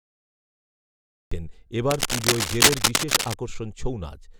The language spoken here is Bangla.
এ বার পুজোয় জেলের বিশেষ আকর্ষণ ছৌনাচ